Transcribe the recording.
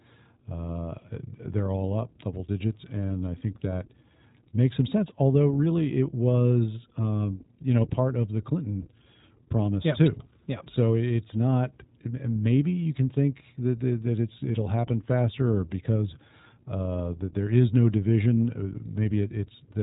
they're all up double digits, and I think that makes some sense. Although, really, it was um, you know part of the Clinton promise yeah. too. Yeah. So it's not maybe you can think that, that, that it's it'll happen faster or because uh, that there is no division. Uh, maybe it, it's that